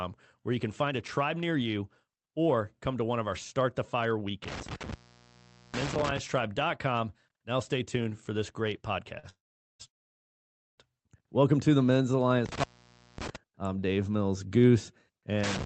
where you can find a tribe near you or come to one of our Start the Fire weekends. men'salliancetribe.com. Now stay tuned for this great podcast. Welcome to the Men's Alliance I'm Dave Mills Goose. And